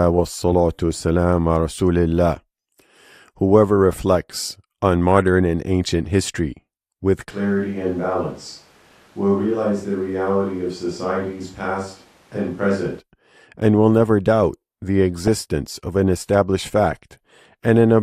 والصلاة والسلام على رسول الله. Whoever reflects on modern and ancient history with clarity and balance will realize the reality of societies past and present and will never doubt the existence of an established fact and an